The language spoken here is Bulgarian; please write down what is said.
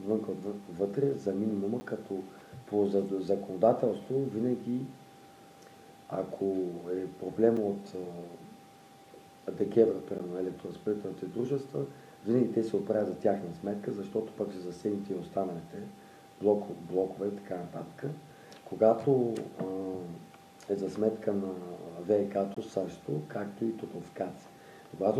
вънка отвътре, за минимума, като по законодателство винаги, ако е проблем от декевра, примерно, разпределителните нали, дружества, винаги те се оправят за тяхна сметка, защото пък се засегнете и останалите блок, блокове и така нататък. Когато е за сметка на ВК-то също, както и топлофикация. Когато